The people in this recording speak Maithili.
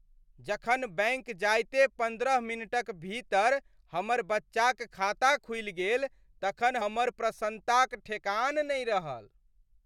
जखन बैंक जाइते पन्द्रह मिनटक भीतर हमर बच्चाक खाता खुलि गेल तखन हमर प्रसन्नताक ठेकान नहि रहल।